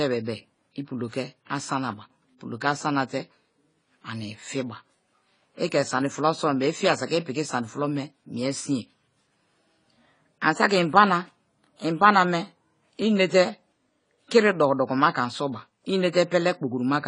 bebe-e ipulo ke̱ asana, pulo ke̱ asanate ani fiba. I ke̱ sani fulo sombe-e i fiari saka i piki sani flome mie sinye. Ani saki inbaname i inete kiri doko dokomaba ke̱ ani soba i inete pele gboro-gboro ma